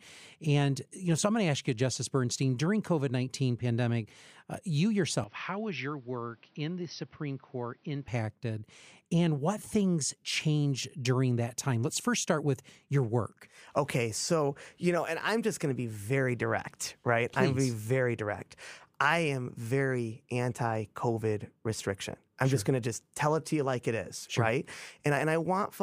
And, you know, so I'm going to ask you, Justice Bernstein, during COVID 19 pandemic, uh, you yourself, how was your work in the Supreme Court impacted and what things changed during that time? Let's first start with your work. Okay. So, you know, and I'm just going to be very direct, right? Please. I'm going to be very direct. I am very anti COVID restriction. I'm sure. just going to just tell it to you like it is, sure. right? And I, and I want